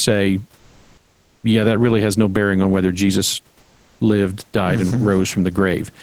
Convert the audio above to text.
say, yeah, that really has no bearing on whether Jesus lived, died, mm-hmm. and rose from the grave.